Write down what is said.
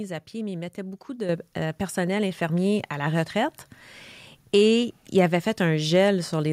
mise à pied, mais il mettait beaucoup de euh, personnel infirmier à la retraite. Et il avait fait un gel sur les